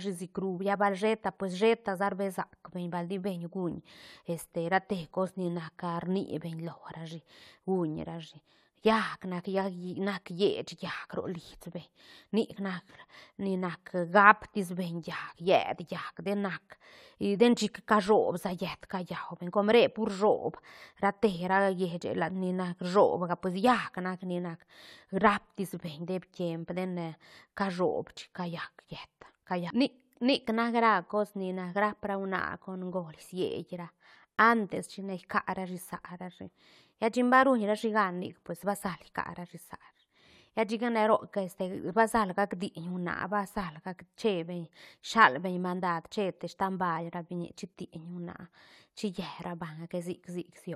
shi sicru lla bal sheta pues sheta sa rbe sac beñ bal ti beñ guñ este ra te cos ni nac a rni beñ lorashi guuñ rashi llaäc nac lla- lli- nac lleech llaäc ro lis beñ nic nac ni nac gaap tis beñ llaäc llet llaäc de nac i ten chic cashoop sa yët callau beñ com re pur rsuob ra te ra llieche lat ni nac rsobga pues llac nac ni nac rap tis beñ deeb tiemp dene cashoob chic ca llac yët callac nic- nic nac ra cos ni nac ra pra huana con göl siet ra antes china quia rashi sa rashi lla chin ba ruñ rashi gaan nic pues ba sal quiarashi sarashi lla chicane roc este ba sal gaac diïñ huana ba sal gaac che beñ shal beñ mandad che te stam bail biñi chi tiïñ huana chi lle ra banga que sic sic